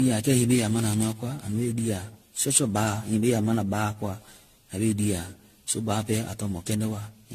lia. Kɛ hiŋi ii be a mana a nua koa, anu be ii lia. so ba, hiŋi ii be a mana ba a koa, a be ii lia. so ba kpɛ, a tɔŋ mɔkɛndɛ wa.